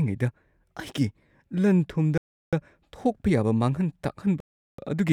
ꯊꯣꯛꯂꯤꯉꯩꯗ ꯑꯩꯒꯤ ꯂꯟ-ꯊꯨꯝꯗ ꯊꯣꯛꯄ ꯌꯥꯕ ꯃꯥꯡꯍꯟ-ꯇꯥꯛꯍꯟꯕ ꯑꯗꯨꯒꯤ